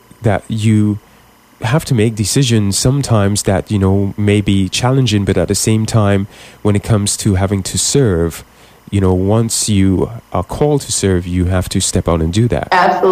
that you have to make decisions sometimes that you know may be challenging but at the same time when it comes to having to serve you know, once you are called to serve, you have to step out and do that.